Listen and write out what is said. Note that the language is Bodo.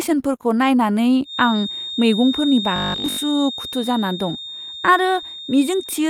बेसेनफोरखौ नायनानै, आं मैगंफोरनि बागै उसुखुथु जाना दं आरो मिजिं थियो